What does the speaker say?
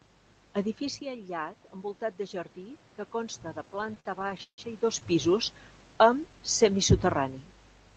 Edifici aïllat, envoltat de jardí, que consta de planta baixa i dos pisos, amb semisoterrani.